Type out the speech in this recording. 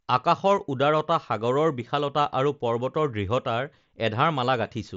আকাশৰ উদাৰতা সাগৰৰ বিশালতা আৰু পৰ্বতৰ দৃঢ়তাৰ এধাৰ মালা গাঁঠিছো